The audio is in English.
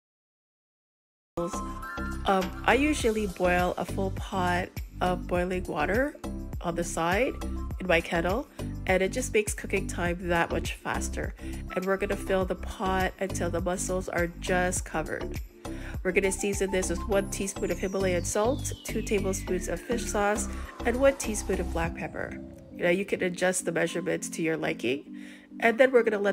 um, I usually boil a full pot of boiling water on the side in my kettle and it just makes cooking time that much faster. And we're gonna fill the pot until the mussels are just covered. We're gonna season this with one teaspoon of Himalayan salt, two tablespoons of fish sauce, and one teaspoon of black pepper. You know, you can adjust the measurements to your liking. And then we're gonna let